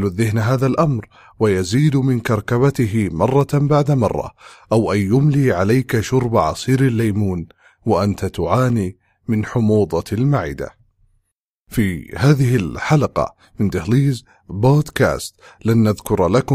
الذهن هذا الأمر ويزيد من كركبته مرة بعد مرة أو أن يملي عليك شرب عصير الليمون وأنت تعاني من حموضة المعده في هذه الحلقة من دهليز بودكاست لن نذكر لكم